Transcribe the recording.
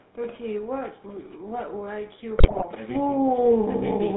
okay what what would I queue for food